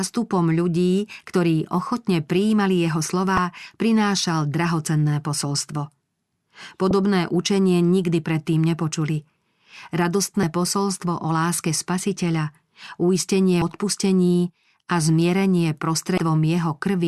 zástupom ľudí, ktorí ochotne prijímali jeho slová, prinášal drahocenné posolstvo. Podobné učenie nikdy predtým nepočuli. Radostné posolstvo o láske spasiteľa, uistenie odpustení a zmierenie prostredníctvom jeho krvi